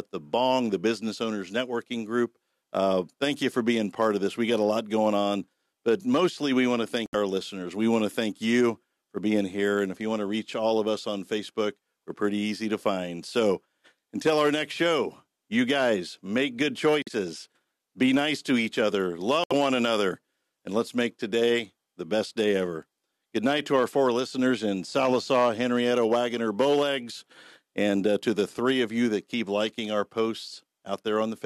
at the Bong, the Business Owners Networking Group. Uh, thank you for being part of this. We got a lot going on, but mostly we want to thank our listeners. We want to thank you for being here. And if you want to reach all of us on Facebook, we're pretty easy to find. So until our next show, you guys make good choices be nice to each other, love one another, and let's make today the best day ever. Good night to our four listeners in Sallisaw, Henrietta, Wagoner, Bowlegs, and uh, to the three of you that keep liking our posts out there on the